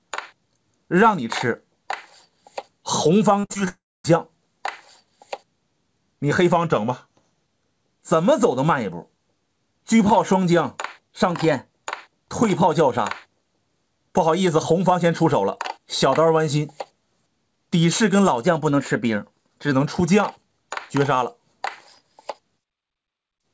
让你吃。红方狙象，你黑方整吧，怎么走都慢一步。狙炮双将上天，退炮叫杀。不好意思，红方先出手了，小刀弯心。底士跟老将不能吃兵，只能出将，绝杀了。